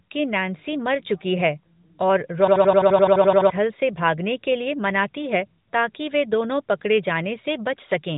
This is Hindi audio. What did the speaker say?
कि नैन्सी मर चुकी है, और रॉनी से भागने के लिए मनाती है ताकि वे दोनों पकड़े जाने से बच सकें।